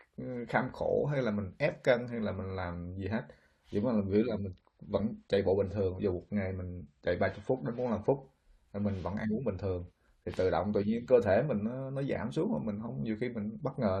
ừ, kham khổ hay là mình ép cân hay là mình làm gì hết, chỉ mà mình biểu là mình vẫn chạy bộ bình thường, dù một ngày mình chạy 30 phút đến 45 phút, rồi mình vẫn ăn uống bình thường, thì tự động tự nhiên cơ thể mình nó nó giảm xuống mà mình không nhiều khi mình bất ngờ